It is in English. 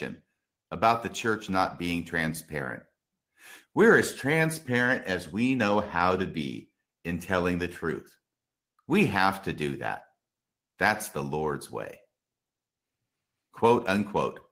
about the church not being transparent, we're as transparent as we know how to be in telling the truth. We have to do that. That's the Lord's way. Quote unquote